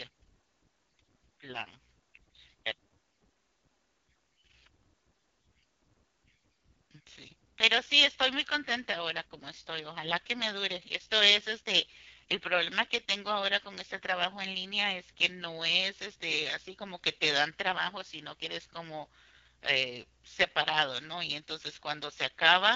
plan. Pero Sí. Pero sí, estoy muy contenta ahora como estoy. Ojalá que me dure. Esto es, este, el problema que tengo ahora con este trabajo en línea es que no es, este, así como que te dan trabajo, sino que eres como eh, separado, ¿no? Y entonces cuando se acaba